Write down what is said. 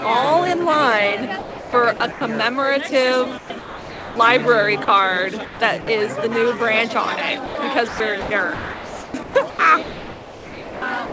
all in line for a commemorative library card that is the new branch on it because we're nerds.